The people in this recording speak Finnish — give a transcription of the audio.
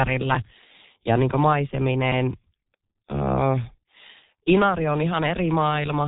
ympärillä ja niin maisemineen. Uh, Inari on ihan eri maailma.